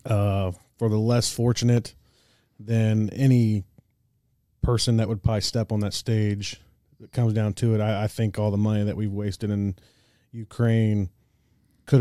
uh, for the less fortunate than any person that would probably step on that stage. It comes down to it. I, I think all the money that we've wasted in Ukraine could